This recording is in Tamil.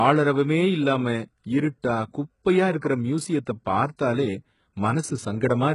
ஆளரவமே இல்லாம இருட்டா குப்பையா இருக்குற மியூசியத்தை பார்த்தாலே மனசு சங்கடமா